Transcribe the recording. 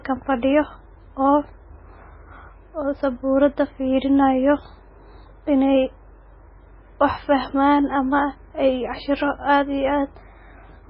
halkan fadiyo oo saburada firinayo iney wax fahman oo cashiro aad iyo aad u